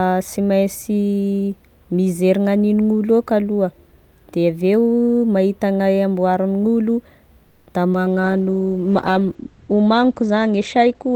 sy mainsy mizery gn'anign'olo eka aloha de aveo mahita gne amboarign'olo de magnano ah- homaniko zany e saiko